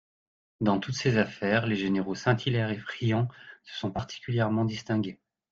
Dans toutes ces affaires les généraux Saint-Hilaire et Friant se sont particulièrement distingués.